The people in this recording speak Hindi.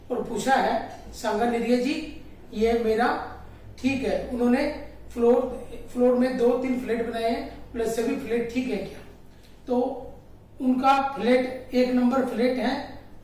और पूछा है संगन निधिया जी ये मेरा ठीक है उन्होंने फ्लोर फ्लोर में दो तीन फ्लैट बनाए हैं प्लस सभी फ्लैट ठीक है क्या तो उनका फ्लैट एक नंबर फ्लैट है